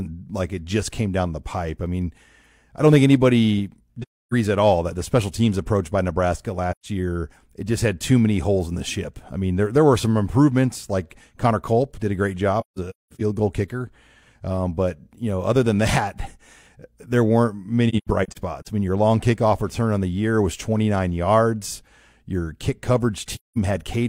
wasn't like it just came down the pipe. I mean, I don't think anybody disagrees at all that the special teams approach by Nebraska last year it just had too many holes in the ship. I mean, there there were some improvements like Connor Culp did a great job as a, as a field goal kicker. Um, but you know, other than that, there weren't many bright spots. I mean, your long kickoff return on the year was 29 yards. Your kick coverage team had Cade